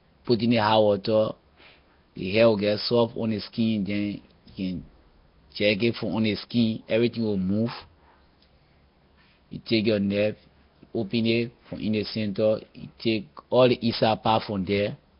putting ley hot water ley hair will get soft on the skin then you can jerk it from on ley skin everything will move you take your knife open a from in ley center you take all ley inside part from the